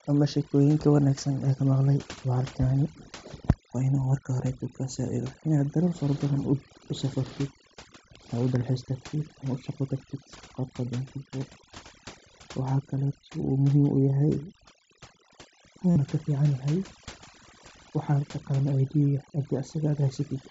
ama sheekoyinka wangasan een kamaqalay bahalkan, wa inu marka horeto u kasacido ina dalal farabadan usafarkarti, o udalhis tagtid, oo ushaga taktid gaab rabtid bo, waxa kaleto u muxiim uyaxay una kafican yaxay waxa utagano id hadi asaga aad haysatit id